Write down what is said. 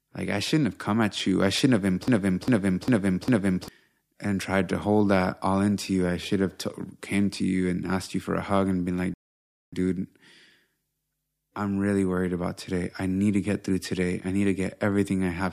Like I shouldn't have come at you. I shouldn't have imploded and tried to hold that all into you. I should have t- came to you and asked you for a hug and been like, dude, I'm really worried about today. I need to get through today. I need to get everything I have